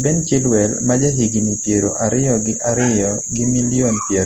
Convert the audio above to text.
Ben Chilwell, ma jahigni piero ariyo gi ariyo gi milion piero